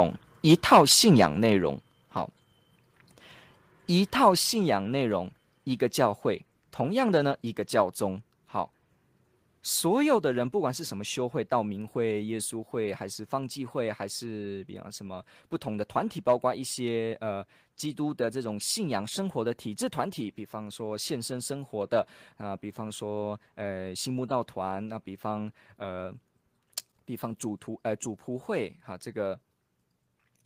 一套信仰内容。好，一套信仰内容，一个教会，同样的呢，一个教宗。所有的人，不管是什么修会、道明会、耶稣会，还是方济会，还是比方什么不同的团体，包括一些呃基督的这种信仰生活的体制团体，比方说献身生活的啊，比方说呃新慕道团，那比方呃比方主徒呃主仆会哈这个，